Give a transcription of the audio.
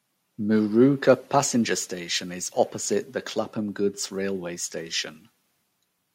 Moorooka passenger station is opposite the Clapham goods railway station.